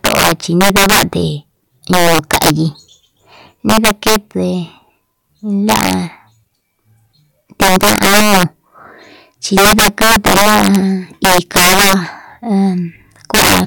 takachova chí nii ndavate, ñono kayii nidakende la'a tinda anunu chini ndakute la'a, iakava an kua